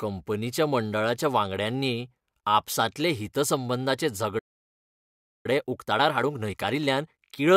कंपनीच्या मंडळाच्या वांगड्यांनी आपसांतलें हितसंबंधांचें झगडें उकताडार हाडूंक न्हयकारील्ल्यान किळस